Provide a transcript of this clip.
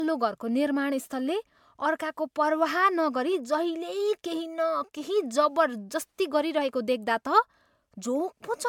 पल्लोघरको निर्माणस्थलले अर्काको पर्वाह नगरी जहिल्यै केही न केही जबरजस्ती गरिरहेको देख्दा त झोक पो